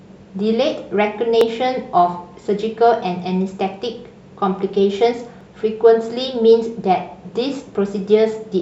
delayed recognition of surgical and anaesthetic complications frequently meant that these procedures did